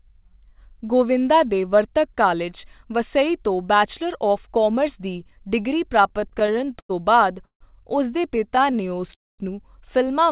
ਗੋਵਿੰਦਾ ਦੇ ਵਰਤਕ ਕਾਲਜ, ਵਸਈ ਤੋਂ bachelor of commerce ਦੀ ਡਿਗਰੀ ਪ੍ਰਾਪਤ ਕਰਨ ਤੋਂ ਬਾਅਦ, ਉਸਦੇ ਪਿਤਾ ਨੇ ਉਸਨੂੰ ਫਿਲਮਾਂ